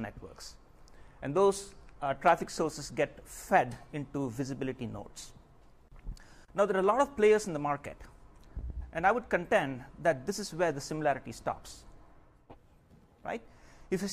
networks. And those uh, traffic sources get fed into visibility nodes. Now, there are a lot of players in the market, and I would contend that this is where the similarity stops. Right? If you